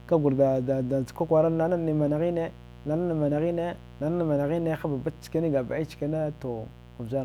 gagurda da da cha kwakwara nanana managhine, nanana managhine, nanana manghineha batbatchkane gabɗai chkane to